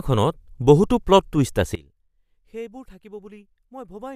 বহুতো plot twist আছিল! সেইবোৰ থাকিব বুলি মই ভবাই